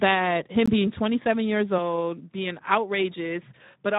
that him being 27 years old, being outrageous, but